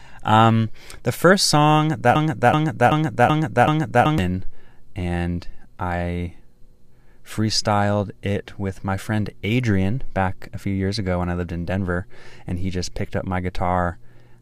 Um, the first song that Runnin', and I freestyled it with my friend Adrian back a few years ago when I lived in Denver, and he just picked up my guitar